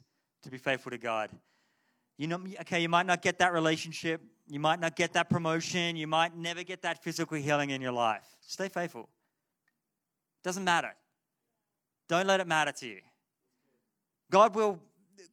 to be faithful to God. You know, okay, you might not get that relationship, you might not get that promotion, you might never get that physical healing in your life. Stay faithful. Doesn't matter. Don't let it matter to you. God will,